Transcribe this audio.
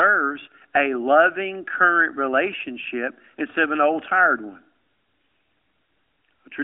deserves a loving current relationship instead of an old tired one, a